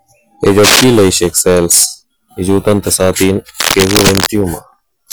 yechob kiloisiek cells ichuton tesotin ,kekuren tumor